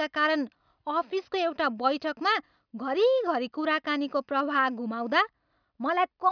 कारण अफिसको एउटा बैठकमा घरी घरी कुराकानीको प्रवाह गुमाउँदा मलाई